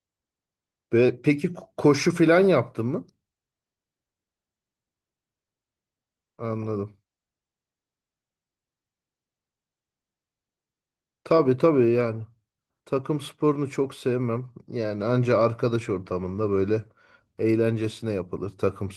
Ve peki ko- koşu falan yaptın mı? Anladım. Tabii tabii yani. Takım sporunu çok sevmem. Yani anca arkadaş ortamında böyle eğlencesine yapılır takım